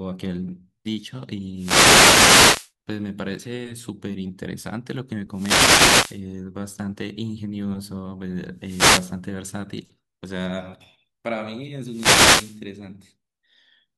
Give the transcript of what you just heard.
aquel dicho y pues me parece súper interesante lo que me comentas. Es bastante ingenioso, ve- eh, bastante versátil. O sea, para mí es un nuevo tema interesante.